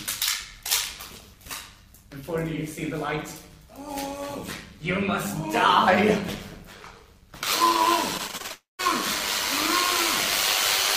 Before you see the light. You must die!